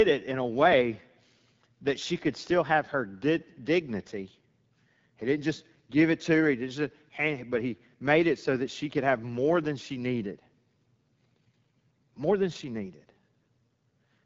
it in a way that she could still have her di- dignity. He didn't just give it to her, he didn't just hand it, but he made it so that she could have more than she needed. More than she needed.